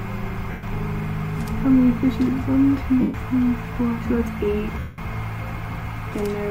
How many fishes? One, two, three, four. So that's eight. Then there